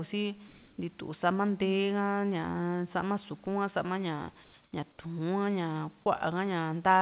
sii vitu saama nte'eka, ñaa saama suku a saama yaa, ya tu'uju a ñaa kuaka a ñaa,